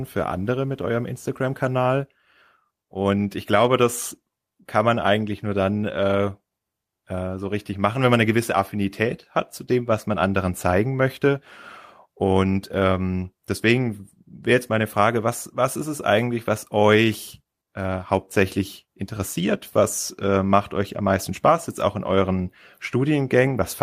für andere mit eurem Instagram-Kanal. Und ich glaube, das kann man eigentlich nur dann äh, äh, so richtig machen, wenn man eine gewisse Affinität hat zu dem, was man anderen zeigen möchte. Und ähm, deswegen wäre jetzt meine Frage, was, was ist es eigentlich, was euch äh, hauptsächlich interessiert? Was äh, macht euch am meisten Spaß jetzt auch in euren Studiengängen? Was